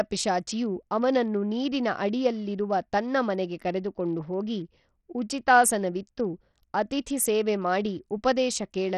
ಜಲಪಿಶಾಚಿಯು ಅವನನ್ನು ನೀರಿನ ಅಡಿಯಲ್ಲಿರುವ ತನ್ನ ಮನೆಗೆ ಕರೆದುಕೊಂಡು ಹೋಗಿ ಉಚಿತಾಸನವಿತ್ತು ಅತಿಥಿ ಸೇವೆ ಮಾಡಿ ಉಪದೇಶ ಕೇಳಲು